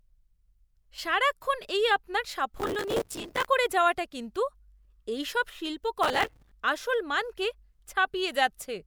সারাক্ষণ এই আপনার সাফল্য নিয়ে চিন্তা করে যাওয়াটা কিন্তু এইসব শিল্পকলার আসল মানকে ছাপিয়ে যাচ্ছে।